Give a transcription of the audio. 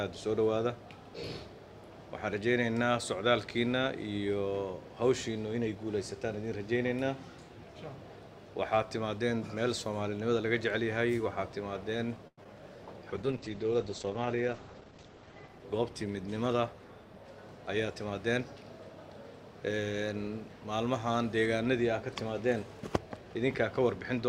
garaada soo dhawaada waxaan rajaynaynaa socdaalkiina iyo hawshiinu inay guulaysataan idiin rajaynaynaa waxaad timaadeen meel soomaalinimada laga jecel yahay waxaad timaadeen xuduntii dowladda soomaaliya goobtii midnimada ayaa timaadeen maalmahan deegaanadii aa ka timaadeen idinkaa ka warbixin